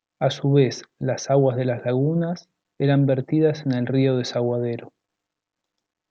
A su vez, las aguas de las lagunas eran vertidas en el río Desaguadero.